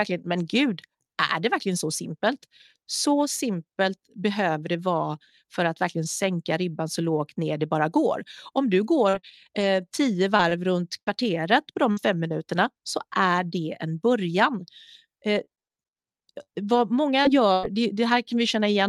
verkligen, men gud, är det verkligen så simpelt? Så simpelt behöver det vara för att verkligen sänka ribban så lågt ner det bara går. Om du går eh, tio varv runt kvarteret på de fem minuterna så är det en början. Eh, vad många gör, det, det, här kan vi känna igen